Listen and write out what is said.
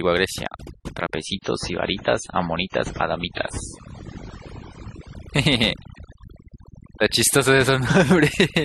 Grecia? Trapecitos, sibaritas, amonitas, adamitas. Está chistoso de esos nombres.